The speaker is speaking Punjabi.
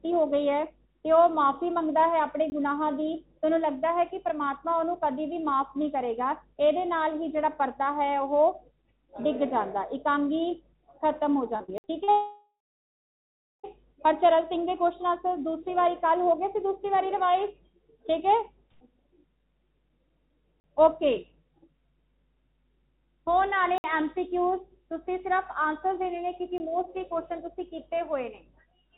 ਹੋ ਗਈ ਹੈ ਤੇ ਉਹ ਮਾਫੀ ਮੰਗਦਾ ਹੈ ਆਪਣੇ ਗੁਨਾਹਾਂ ਦੀ ਤੁਹਾਨੂੰ ਲੱਗਦਾ ਹੈ ਕਿ ਪ੍ਰਮਾਤਮਾ ਉਹਨੂੰ ਕਦੀ ਵੀ ਮਾਫ ਨਹੀਂ ਕਰੇਗਾ ਇਹਦੇ ਨਾਲ ਹੀ ਜਿਹੜਾ ਪਰਦਾ ਹੈ ਉਹ ਡਿੱਗ ਜਾਂਦਾ ਇਕਾਂਗੀ ਖਤਮ ਹੋ ਜਾਂਦੀ ਹੈ ਠੀਕ ਹੈ ਹਰਚਰਨ ਸਿੰਘ ਦੇ ਕੁਐਸਚਨ ਆਨਸਰ ਦੂਸਰੀ ਵਾਰੀ ਕੱਲ ਹੋ ਗਏ ਸੀ ਦੂਸਰੀ ਵਾਰੀ ਰਿਵਾਈਜ਼ ਠੀਕ ਹੈ ਓਕੇ ਹੁਣ ਆਨੇ ਐਮਸੀਕਿਊਜ਼ ਤੁਸੀਂ ਸਿਰਫ ਆਨਸਰ ਦੇਣੇ ਨੇ ਕਿਉਂਕਿ ਮੋਸਟਲੀ ਕੁਐਸਚਨ ਤੁਸੀਂ ਕੀਤੇ ਹੋਏ ਨੇ